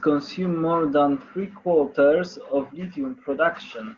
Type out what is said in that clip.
consume more than three quarters of lithium production.